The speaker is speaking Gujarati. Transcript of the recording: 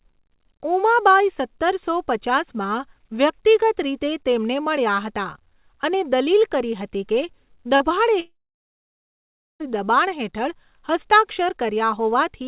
ઉમાબાઈ સત્તરસો પચાસમાં વ્યક્તિગત રીતે તેમને મળ્યા હતા અને દલીલ કરી હતી કે દભાડેએ પર દબાણ હેઠળ હસ્તાક્ષર કર્યા હોવાથી